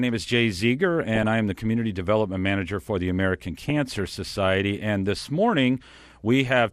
name is Jay Zeager, and I am the Community Development Manager for the American Cancer Society. And this morning, we have